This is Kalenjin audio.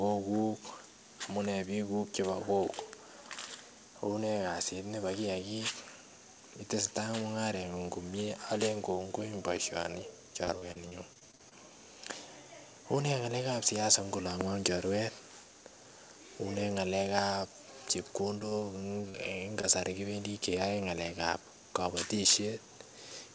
lokoguk amunee biik guk chebo kokwet unee kasit nebo kiyagik itesetai ak mungarengu komie Olen kongoi en boisionik cheiyoe en yon unee ngalekab siasa en ngo lon I choruet unee ngalekab chepkondok en kasari kibendi keyoe ngalekab kobotisiet